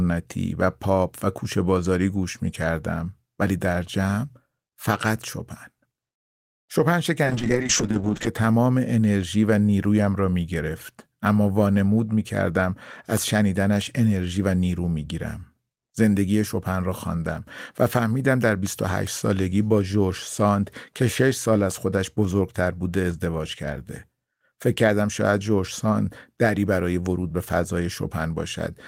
سنتی و پاپ و کوچه بازاری گوش می کردم ولی در جمع فقط شپن. شپن شکنجگری شده بود که تمام انرژی و نیرویم را می گرفت. اما وانمود می کردم از شنیدنش انرژی و نیرو می گیرم. زندگی شپن را خواندم و فهمیدم در 28 سالگی با جورج ساند که 6 سال از خودش بزرگتر بوده ازدواج کرده. فکر کردم شاید جورج ساند دری برای ورود به فضای شپن باشد